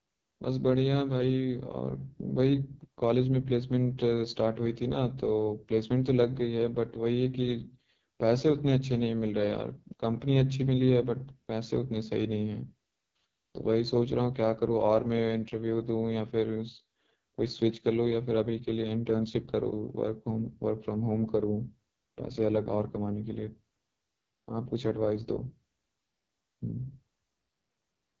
बस बढ़िया भाई और वही कॉलेज में प्लेसमेंट स्टार्ट हुई थी ना तो प्लेसमेंट तो लग गई है बट वही है कि पैसे उतने अच्छे नहीं मिल रहे यार कंपनी अच्छी मिली है बट पैसे उतने सही नहीं है तो वही सोच रहा हूँ क्या करूँ और मैं इंटरव्यू दूँ या फिर उस- कोई स्विच कर लूँ या फिर अभी के लिए इंटर्नशिप करूँ work home work from home करूँ पैसे अलग और कमाने के लिए आप कुछ एडवाइस दो हम्म